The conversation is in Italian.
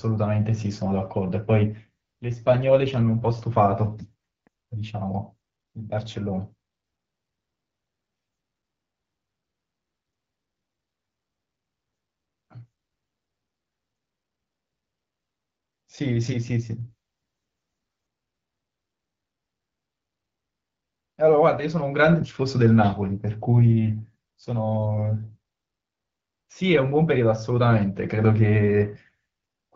Assolutamente sì, sono d'accordo. E poi le spagnole ci hanno un po' stufato, diciamo, il Barcellona. Sì, sì, sì, sì. Allora, guarda, io sono un grande tifoso del Napoli, per cui sono... Sì, è un buon periodo assolutamente, credo che